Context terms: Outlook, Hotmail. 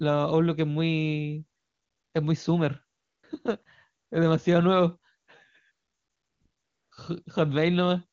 la Outlook es muy es muy Summer, es demasiado nuevo. Ho- Hotmail nomás,